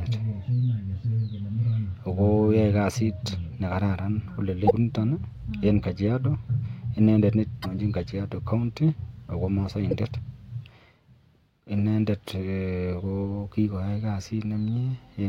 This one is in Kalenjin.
akoyae kasit akokararan kasit en Kajiado inendet netononjin Kajiado county akomasaindet inendet jokikoyai kasit nemie en